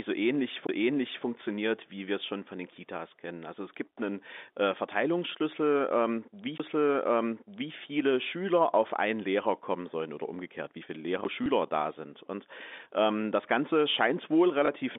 so ähnlich funktioniert, wie wir es schon von den Kitas kennen. Also es gibt einen äh, Verteilungsschlüssel, ähm, wie viele Schüler auf einen Lehrer kommen sollen oder umgekehrt, wie viele Lehrer pro Schüler da sind. Und ähm, das Ganze scheint wohl relativ